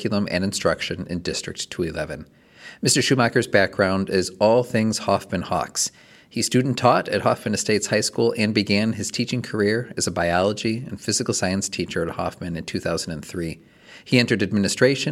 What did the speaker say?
Curriculum and Instruction in District 211. Mr. Schumacher's background is all things Hoffman Hawks. He student taught at Hoffman Estates High School and began his teaching career as a biology and physical science teacher at Hoffman in 2003. He entered administration